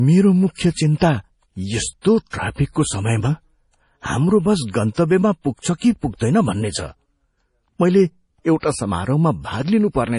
मेरो मुख्य चिन्ता यस्तो ट्राफिकको समयमा हाम्रो बस गन्तव्यमा पुग्छ कि पुग्दैन भन्ने छ, मैले एउटा समारोहमा भाग लिनुपर्ने